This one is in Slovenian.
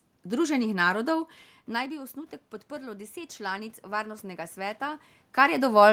Združenih narodov naj bi osnutek podprlo deset članic varnostnega sveta, kar je dovolj